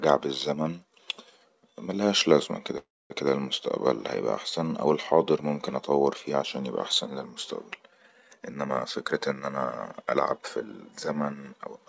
ارجع بالزمن ملهاش لازمه كدا كدا المستأبل هيبأى أحسن او الحاضر ممكن اطور فيه عشان يبقى أحسن للمستئبل انما فكرة ان انا العب في الزمن او